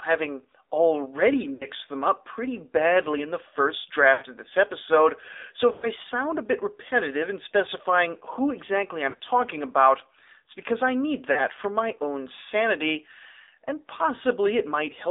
having already mixed them up pretty badly in the first draft of this episode, so sound a bit repetitive in specifying who exactly I'm talking about, it's because I need that for my own sanity, and possibly it might